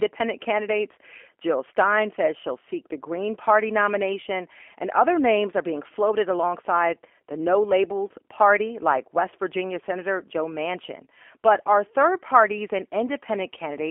independent candidates. Jill Stein says she'll seek the Green Party nomination, and other names are being floated alongside the No Labels Party, like West Virginia Senator Joe Manchin. But are third parties and independent candidates